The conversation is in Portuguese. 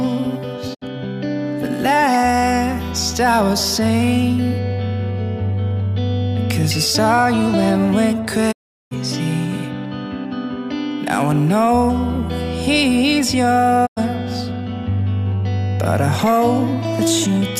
the last I was saying. Since I saw you and went crazy Now I know he's yours But I hope that you